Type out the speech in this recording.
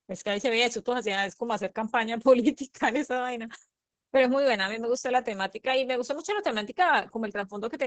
Es que ahí se ve eso, tú hacías, es como hacer campaña política en esa vaina. Pero es muy buena, a mí me gusta la temática y me gustó mucho la temática, como el trasfondo que